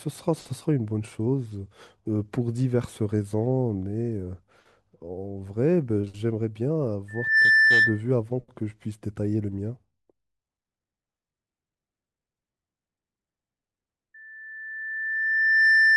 ce sera, ce sera une bonne chose euh, pour diverses raisons, mais euh, en vrai, bah, j'aimerais bien avoir ton point de vue avant que je puisse détailler le mien.